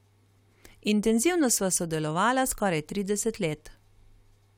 Intenzivno sva sodelovala skoraj trideset let.